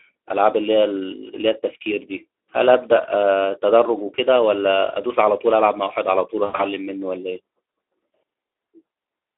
الالعاب اللي هي ال- اللي هي التفكير دي هل ابدا آه، تدرج وكده ولا ادوس على طول العب مع واحد على طول واتعلم منه ولا ايه